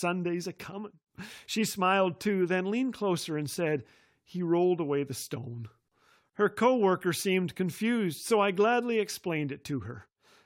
Sunday's a comin'. She smiled too, then leaned closer and said, He rolled away the stone. Her co-worker seemed confused, so I gladly explained it to her.